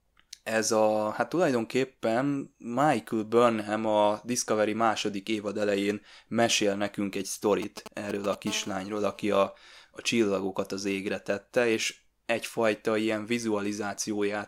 ez a, hát tulajdonképpen Michael Burnham a Discovery második évad elején mesél nekünk egy sztorit erről a kislányról, aki a, a csillagokat az égre tette, és egyfajta ilyen vizualizációját